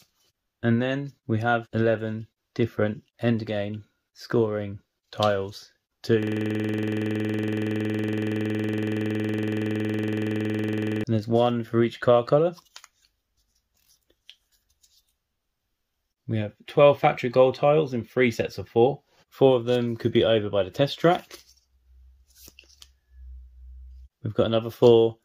And then we have 11 different endgame scoring tiles to and there's one for each car colour. We have 12 factory goal tiles in three sets of four. Four of them could be over by the test track, We've got another four